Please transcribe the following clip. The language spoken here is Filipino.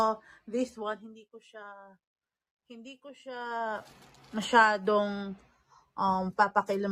this one, hindi ko siya, hindi ko siya masyadong um, papakilaman